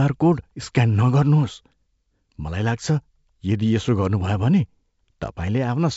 Code scan नगर्नुहोस्। मलाई लाग्छ, यदि यसो गर्नुभयो भने, तपाईँले आफ्ना